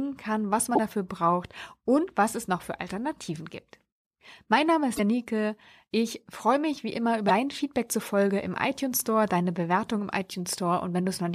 kann, was man dafür braucht und was es noch für Alternativen gibt. Mein Name ist Janike. Ich freue mich wie immer über dein Feedback zur Folge im iTunes Store, deine Bewertung im iTunes Store. Und wenn du es noch